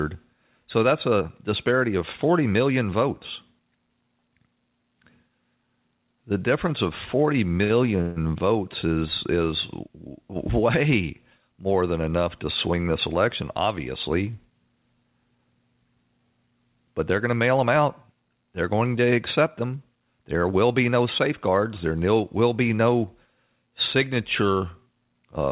So that's a disparity of 40 million votes. The difference of 40 million votes is is way more than enough to swing this election, obviously. But they're going to mail them out. They're going to accept them. There will be no safeguards. There will be no signature uh,